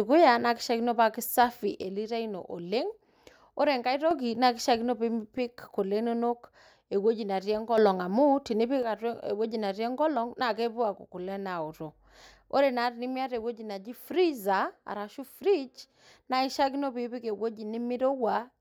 edukuya naa keishaakino paa kesafi elita ino oleng. Ore enkae toki naa keishaakino piipik ile inonok ewueji natii enkolong amuu tenipik atua ewueji natii enkolong naa kepuo aaku kule naoto. Ore naa tenimiete eweji naji freezer arashu fridge naa ishaakino piipik ewueji nemeirewua